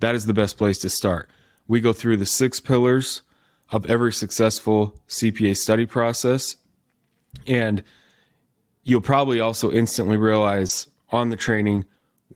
that is the best place to start. We go through the six pillars of every successful CPA study process. And you'll probably also instantly realize on the training